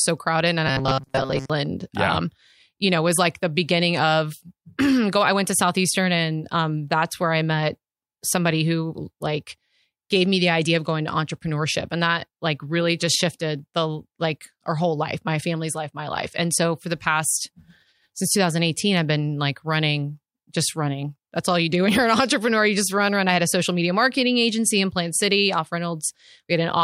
so crowded and i love that lakeland yeah. um you know was like the beginning of go i went to southeastern and um that's where i met somebody who like gave me the idea of going to entrepreneurship and that like really just shifted the like our whole life my family's life my life and so for the past since 2018 i've been like running just running that's all you do when you're an entrepreneur you just run run i had a social media marketing agency in plant city off reynolds we had an